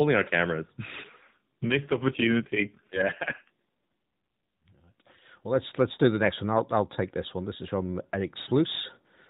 holding our cameras. Missed opportunity. Yeah. Well, let's let's do the next one. I'll I'll take this one. This is from Eric Sluice,